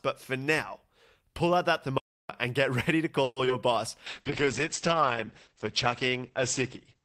But for now, pull out that thermometer and get ready to call your boss because it's time for chucking a sickie.